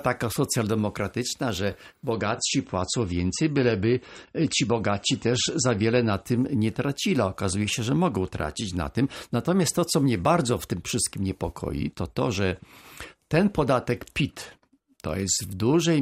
taka socjaldemokratyczna, że bogatsi płacą więcej, byleby e, ci bogaci też za wiele na tym nie tracili. Okazuje się, że mogą tracić na tym. Natomiast to, co mnie bardzo w tym wszystkim niepokoi, to to, że ten podatek PIT, to jest w dużej